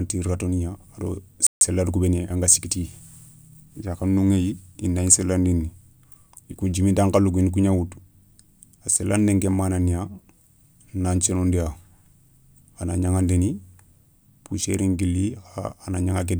ti rateau ni gna a do séladou kou bénou anga sikki tiya. Yakhanou ηéyi inda gni sélandini i kou djiminta nkhalou kou i na kou gna woutou, sélandén ké mana niya, na nthionondiya, a na gnaηa ndéni poussiéri nguili kha a na gnaηa ké